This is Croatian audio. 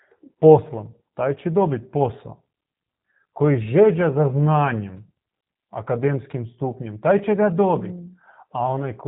poslom, taj će dobiti posao. Koji žeđa za znanjem, akademskim stupnjem, taj će ga dobiti. Mm. A onaj